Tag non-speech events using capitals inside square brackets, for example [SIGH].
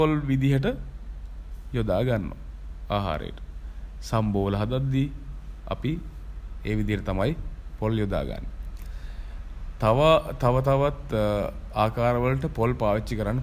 පොල් විදිහට [HESITATION] යොදා ගන්නවා ආහාරයට. සම්බෝල හදද්දී [HESITATION] අපි [HESITATION] ඒ විදිහට තමයි [HESITATION] පොල් යොදා ගන්නේ. තව [HESITATION] තව තවත් ආකාර වලට පොල් පාවිච්චි කරන්න